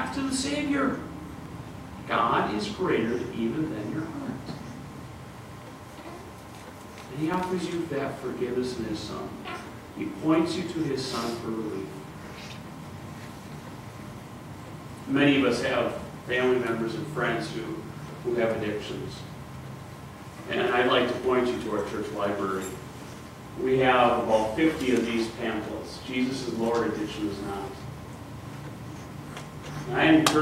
to the Savior? God is greater even than your heart. And he offers you that forgiveness in his son. He points you to his son for relief. Many of us have family members and friends who, who have addictions. And I'd like to point you to our church library. We have about 50 of these pamphlets. Jesus is Lord, addiction is not. And I encourage